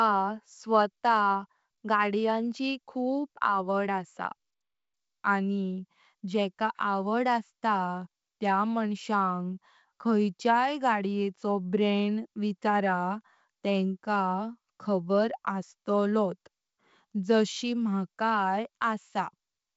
स्वताक गड्यांची खूप आवड आसाआणि जेका आवड असतांत्या मान्श्याक खायच्याय गड्येचो ब्रँड विचारातेंकाखबर अस्तालोत। जशी माकाई